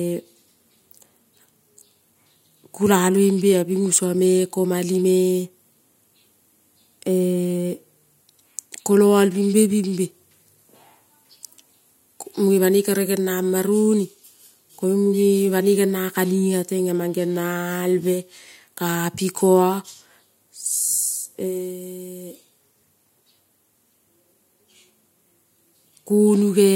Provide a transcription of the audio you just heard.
kulaloi bea bin usuo me komali, ekoloal binbe binbe. Mune kere banoi geniama roni koin mune banoi genia kanina tena albe, kapiko-o se konugeie.